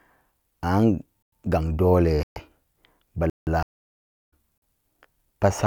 an gang dole bala pat